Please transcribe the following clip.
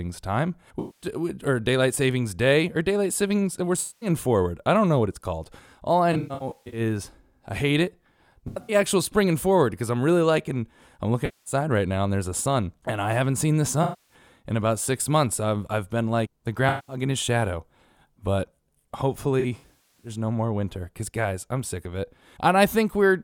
time, or daylight savings day or daylight savings. We're springing forward. I don't know what it's called. All I know is I hate it. Not the actual springing forward because I'm really liking I'm looking outside right now and there's a sun, and I haven't seen the sun in about six months. I've, I've been like the groundhog in his shadow. But hopefully, there's no more winter because guys i'm sick of it and i think we're